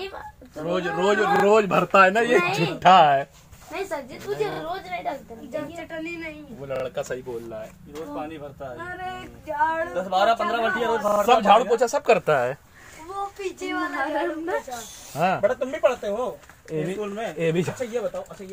रोज रोज भरता है ना ये झूठा है नहीं सर जी तुझे रोज नहीं डालते नहीं वो लड़का सही बोल रहा है रोज पानी भरता है अरे झाड़ू दस बारह पंद्रह रोज भरता सब पोछा सब करता है वो पीछे वाला हाँ बड़ा तुम भी पढ़ते हो ए भी में ए भी अच्छा ये बताओ अच्छा ये